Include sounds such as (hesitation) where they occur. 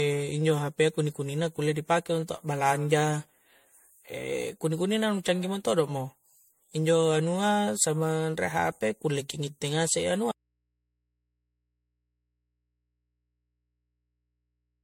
injo hp a kunni-kunni na kulle dipake utu' akbalanja (hesitation) kunni-kuni na nu canggi mentodo mo injo anua samang riek hp kulleki ngitte ngasek i anua